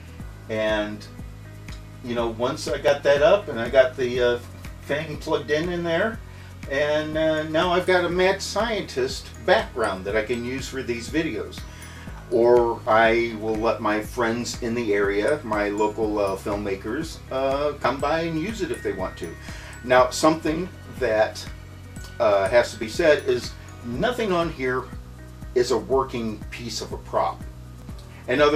and you know, once I got that up and I got the uh, plugged in in there, and uh, now I've got a mad scientist background that I can use for these videos. Or I will let my friends in the area, my local uh, filmmakers, uh, come by and use it if they want to. Now, something that uh, has to be said is nothing on here is a working piece of a prop. In other